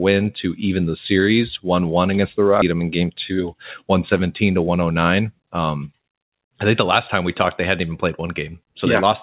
win to even the series, one one against the Rockets. them in Game Two, one seventeen to one hundred oh nine. Um, I think the last time we talked, they hadn't even played one game, so yeah. they lost